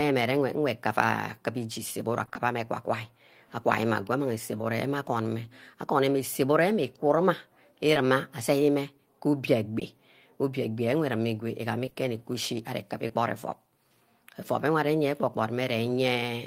eme-med enwe ije kuba ise igburu akama-mme ekwa-kwai, akwai mme ago amang ise igburu ame ikujagha irima asai-mme ko oboi egbi, oboi egbi enwe irema igo, kemi ikishi ari gume egbod ovom, evom woh ari evom mme je ari ye